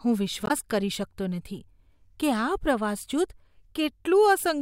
હું વિશ્વાસ કરી શકતો નથી કે આ પ્રવાસ જૂથ કેટલું